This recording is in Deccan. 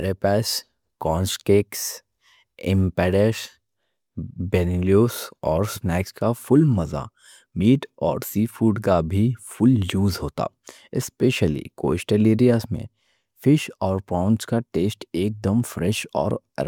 آریپاس، کارن کیکس، ایمپناداز، بنیویلوس اور سنیکس کا فُل مزہ، میٹ اور سی فوڈ کا بھی فُل یوز ہوتا۔ اسپیشلی کوسٹل ایریاز میں فِش اور پراؤنز کا ٹیسٹ ایکدم فریش اور